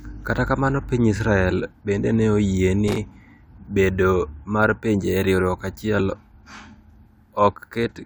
Kata kamano piny Israel bende ne oyie ni bedo mar pinje e riwruok achiel ok ket